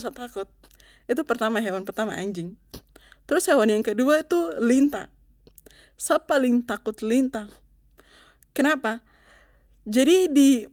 rasa takut itu pertama hewan pertama anjing trus hewan yang kedua tuh lintah sa paling takut lintah kenapa jadi di